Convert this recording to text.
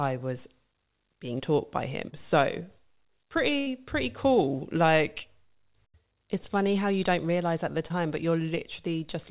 I was being taught by him. So pretty pretty cool, like it's funny how you don't realize at the time, but you're literally just